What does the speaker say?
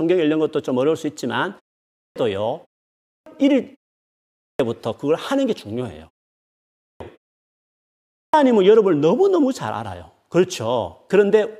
성경 읽는 것도 좀 어려울 수 있지만 그래도요. 어릴, 때부터 그걸 하는 게 중요해요. 하나님은 여러분을 너무너무 잘 알아요. 그렇죠. 그런데